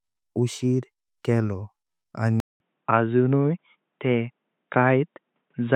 उशीर केलो आनी आजुंई तेह कायत